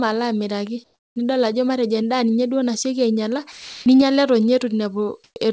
alo amiraki. Nidol ajo matejo endaa duo naseki ainyala, ninyala eton inye itu nepu